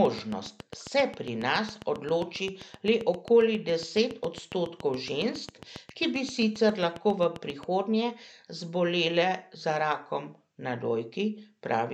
možnost se pri nas odloči le okoli deset odstotkov žensk, ki bi sicer lahko v prihodnje zbolele za rakom na dojki, pravi